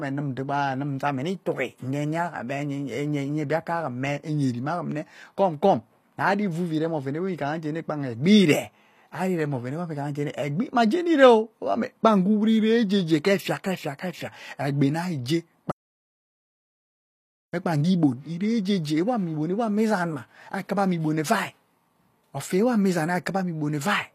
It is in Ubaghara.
nneme dobaa nnume nywene iti-igi nyweyha enyayha enyebiaka augum enyaa erime ne come come rari ivu, ivune ivurem oven-ne enyene kpan egbi iree rari irem ovenwe ighaha jie-na igbi mageni ireo ewanme kpan-ge uwut iregege kefia kefia kefia, egbi nenge mmegba nhge igboon earea egeage, ewam igboon ewee esanma. Arikuvama igboon evai, ofair wame esani arikura igboon evai.